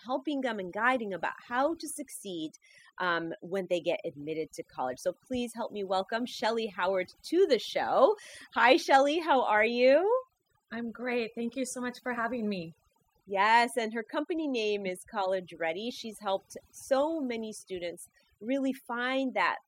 helping them and guiding about how to succeed um, when they get admitted to college. So please help me welcome Shelly Howard to the show. Hi, Shelly. How are you? I'm great. Thank you so much for having me. Yes, and her company name is College Ready. She's helped so many students really find that